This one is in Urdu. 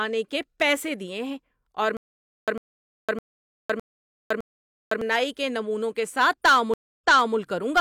آنے کے پیسے دیے ہیں، اور صناعی کے نمونوں کے ساتھ تعامل کروں